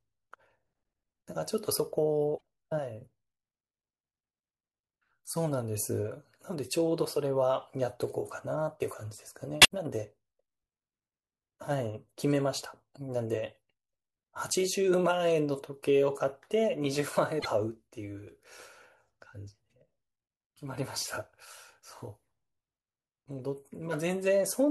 だからちょっとそこはい。そうなんです。なので、ちょうどそれはやっとこうかなっていう感じですかね。なんで、はい、決めました。なんで、80万円の時計を買って、20万買うっていう感じで決まりました。そう。もうど、まあ、全然、そ